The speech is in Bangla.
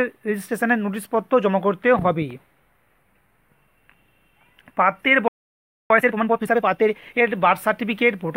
রেজিস্ট্রেশনের নোটিশপত্র জমা করতে হবে পাত্রের বয়সের প্রমাণপত্র হিসাবে পাত্রের এর বার্থ সার্টিফিকেট ভোটার